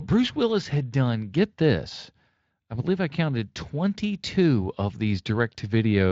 Bruce Willis had done, get this, I believe I counted 22 of these direct to video